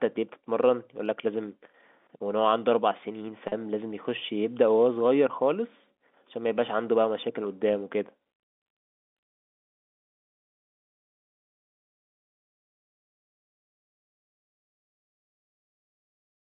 قد ايه بتتمرن يقول لك لازم وان هو عنده اربع سنين فاهم لازم يخش يبدأ وهو صغير خالص عشان ما يبقاش عنده بقى مشاكل قدام وكده